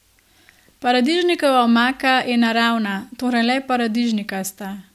Paradižnikova omaka je naravna, torej le paradižnikasta.